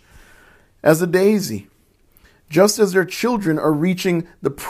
as a daisy. Just as their children are reaching the